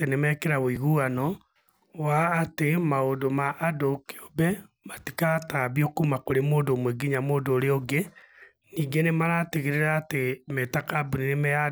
nĩmekĩra wĩiguano, wa atĩ maũndũ ma andũ kĩũmbe, matigatambio kuma kũrĩ mũndũ ũmwe kinya mũndũ ũrĩa ũngĩ. Ningĩ nĩmaratigĩrĩra atĩ me ta kambũni